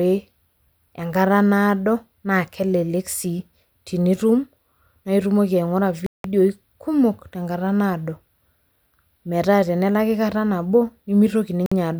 enkata naado, naa kelelek sii tenitum, naa itumoki aingura vidioi kumok tenkata naado, metaa tenelaki kata nabo, nimitoki ninye adungo